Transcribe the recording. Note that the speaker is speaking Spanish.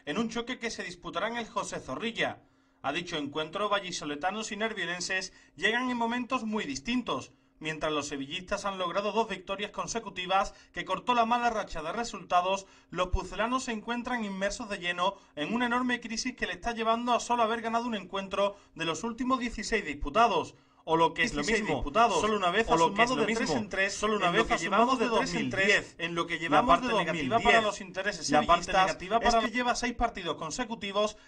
en un choque que se disputará en el José Zorrilla. A dicho encuentro, vallisoletanos y nervienses llegan en momentos muy distintos mientras los sevillistas han logrado dos victorias consecutivas que cortó la mala racha de resultados, los pucelanos se encuentran inmersos de lleno en una enorme crisis que le está llevando a solo haber ganado un encuentro de los últimos 16 disputados o lo que es lo mismo, solo una vez ha sumado de 3 en 3 en lo que llevamos de 2010. La parte negativa para los intereses sevillistas es que lleva seis partidos consecutivos